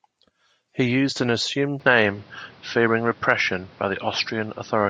He used an assumed name fearing repression by the Austrian